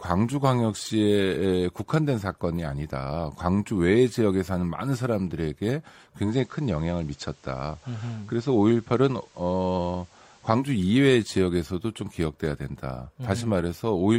광주광역시에 국한된 사건이 아니다. 광주 외 지역에 사는 많은 사람들에게 굉장히 큰 영향을 미쳤다. 음흠. 그래서 5.18은 어 광주 이외 지역에서도 좀 기억돼야 된다. 음. 다시 말해서